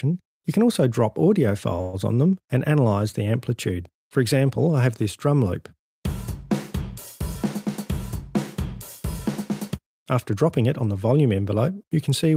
you can also drop audio files on them and analyse the amplitude. For example, I have this drum loop. After dropping it on the volume envelope, you can see